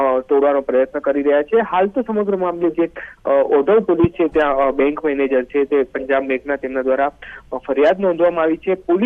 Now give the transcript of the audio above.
તોડવાનો પ્રયત્ન કરી રહ્યા છે હાલ તો સમગ્ર મામલે જે ઓઢવ પોલીસ છે ત્યાં બેંક મેનેજર છે તે પંજાબ બેંકના તેમના દ્વારા ફરિયાદ નોંધવામાં આવી છે પોલીસ